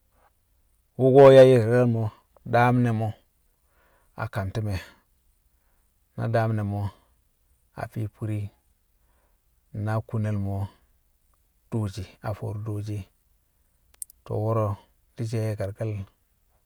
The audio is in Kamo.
wu̱ko̱ yang me̱ daam ne̱ me̱ a kam ti̱me̱, na daam ne̱ me̱ a fii furi na kunel mo̱ dooshi a fo̱o̱ro̱ dooshi e. To̱, we̱re̱ di̱shi̱ yang yi̱karke̱l